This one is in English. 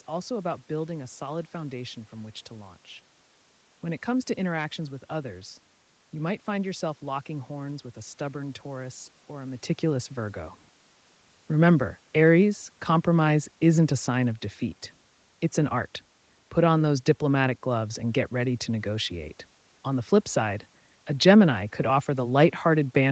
also about building a solid foundation from which to launch. When it comes to interactions with others, you might find yourself locking horns with a stubborn Taurus or a meticulous Virgo. Remember, Aries, compromise isn't a sign of defeat. It's an art. Put on those diplomatic gloves and get ready to negotiate. On the flip side, a Gemini could offer the light-hearted banter